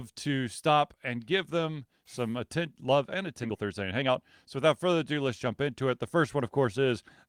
to stop and give them some atten- love and attention single Thursday and hangout. So without further ado, let's jump into it. The first one, of course, is